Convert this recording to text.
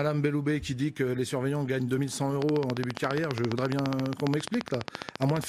Madame Belloubet qui dit que les surveillants gagnent 2100 euros en début de carrière, je voudrais bien qu'on m'explique À moins de